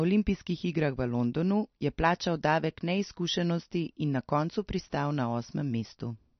olimpijskih igrah v Londonu je plačal davek neizkušenosti in na koncu pristal na osmem mestu.